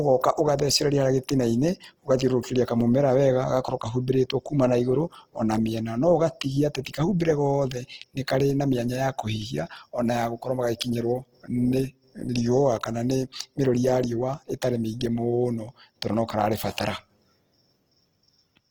ũgoka ũcathecereria harĩa gĩtinainĩ ũgathiũrũrũkĩrĩa kamũmera wega, gagakorwo kahumbĩrĩtwo kuma na igũrũ ona mĩena. No ũgatigia, tikahumbĩre goothe nĩ kwarĩ na mĩanya ya kũhihia ona yagũkorwo gagĩkinyĩrwo nĩ riua kana mĩrũri ya riũa itari mĩingĩ mũno tondũ nokararĩbatara.